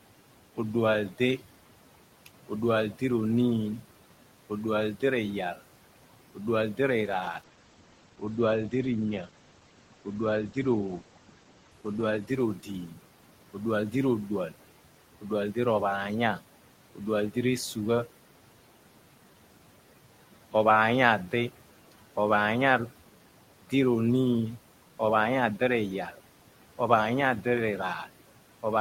odual di. Odual di oniin, odual di inyaah, odual di oogh odual di odiiny odual di odual odualdi ophaanya odual diesugha. Ophanya di, ophaanya di oniin, ophaanya di inyaah ophaanya di oogh